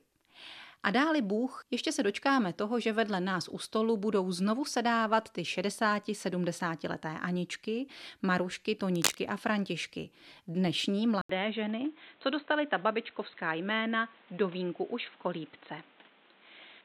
A dáli Bůh, ještě se dočkáme toho, že vedle nás u stolu budou znovu sedávat ty 60-70 leté Aničky, Marušky, Toničky a Františky. Dnešní mladé ženy, co dostali ta babičkovská jména do vínku už v kolípce.